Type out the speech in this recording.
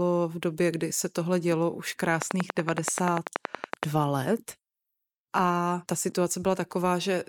bylo v době, kdy se tohle dělo už krásných 92 let, a ta situace byla taková, že